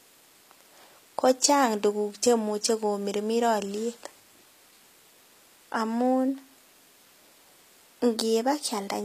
kochang tuguk cheimuche komirmir oliet, amun ingebakialda